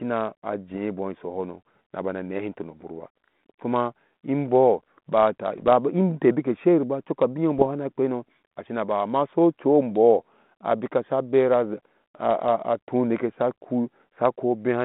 shina ajɛbɔo isoho no ha bana nehinte no bur ba kuma imbɔɔ ba ta inte bike seyir ba coka abin nyome hina kpeino abika sa bera za atu nekeye sa kɔɔ obe